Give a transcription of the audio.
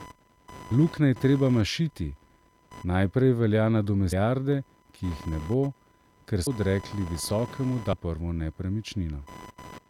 Luknje je treba mašiti, najprej velja nadomestiti milijarde, ki jih ne bo, ker odrekli visokemu na prvo nepremičnino.